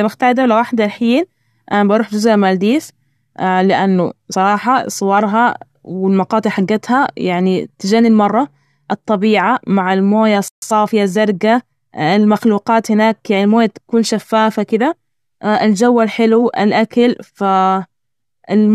بختار دولة واحدة الحين، بروح جزر المالديف، لأنه صراحة صورها والمقاطع حجتها يعني تجنن مرة، الطبيعة مع الموية الصافية الزرجا، المخلوقات هناك يعني الموية تكون شفافة كده، الجو الحلو، الأكل ف